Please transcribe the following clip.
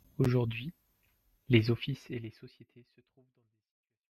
Aujourd’hui, les offices et les sociétés se trouvent dans des situations